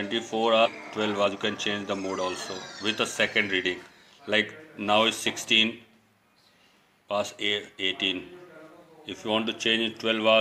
24 hours 12 hours you can change the mode also with a second reading like now is 16 past 18 if you want to change it 12